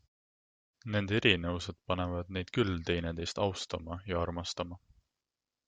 Nende erinevused panevad neid küll teineteist austama ja armastama.